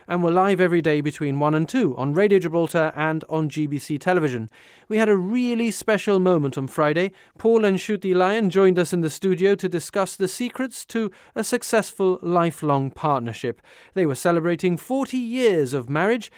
and we're live every day between 1 and 2 on Radio Gibraltar and on GBC television. We had a really special moment on Friday. Paul and Chutti Lyon joined us in the studio to discuss the secrets to a successful lifelong partnership. They were celebrating 40 years of marriage,